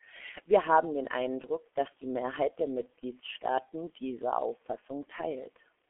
Wir haben den Eindruck, dass die Mehrheit der Mitgliedstaaten diese Auffassung teilt.